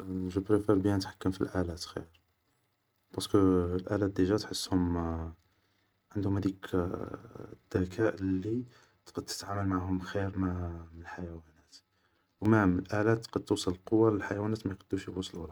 جو بريفار بيان نتحكم في الالات خير, بارسكو الالات ديجا تحسهم عندهم هداك الذكاء اللي تقد تتعامل معاهم خير م الحيوانات, مام الالات تقدر توصل لقوة الي الحيوانات ما يقدروش يوصلولها,